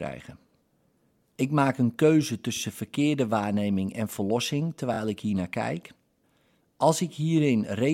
krijgen. Ik maak een keuze tussen verkeerde waarneming en verlossing terwijl ik hier naar kijk. Als ik hierin reden